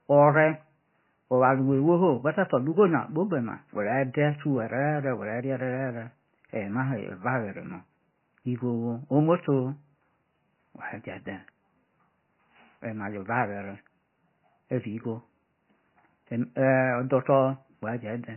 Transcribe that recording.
ore oware no whe woho we te tolo ugho nya kpo ogbe na whe re rie erere oye na ho evawere no igho awo omoto wa re je dhe oye na yo evawere evao igho e odhoto whe re